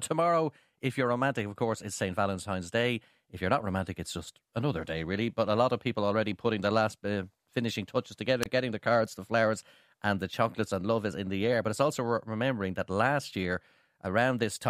tomorrow, if you're romantic, of course, it's St. Valentine's Day. If you're not romantic, it's just another day, really. But a lot of people already putting the last uh, finishing touches together, getting the cards, the flowers, and the chocolates, and love is in the air. But it's also remembering that last year, around this